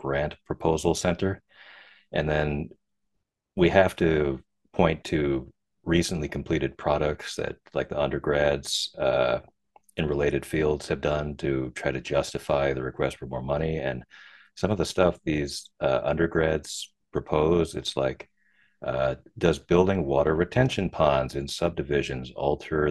grant proposal center, and then we have to point to recently completed products that like the undergrads uh, in related fields have done to try to justify the request for more money. And some of the stuff these uh, undergrads propose, it's like, uh, does building water retention ponds in subdivisions alter